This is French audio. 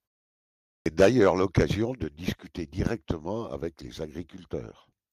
C’est d’ailleurs l’occasion de discuter directement avec les agriculteurs.